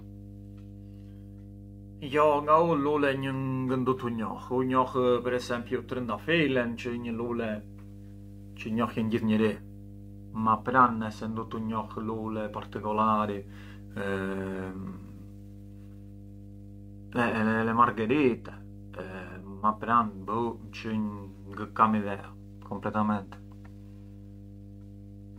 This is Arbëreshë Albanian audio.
Jo ma u lule ngë ndutu njoh, u njoh per esempiu trëndafilen çë ë një lule çë njohjën gjith njeri, ma pran ngë se ndutu njoh lule particolari, le margherite, ma pran buh, ngë kam idea completamenti.